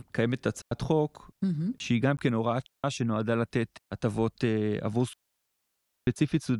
קיימת הצעת חוק, mm-hmm. שהיא גם כן הוראת שנועדה לתת הטבות uh, עבור ספציפית